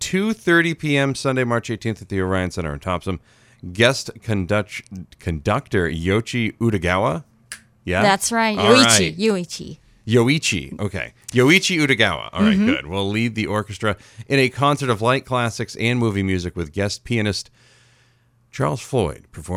2.30 p.m. Sunday, March 18th at the Orion Center in Topsham. Guest conduct- conductor Yochi Utagawa. Yeah? That's right. All Yoichi. Right. Yoichi. Yoichi. Okay. Yoichi Utagawa. All right, mm-hmm. good. Will lead the orchestra in a concert of light classics and movie music with guest pianist – Charles Floyd performing